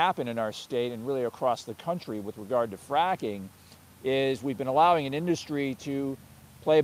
happen in our state and really across the country with regard to fracking is we've been allowing an industry to play